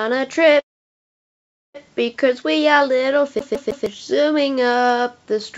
on a trip because we are little fish zooming up the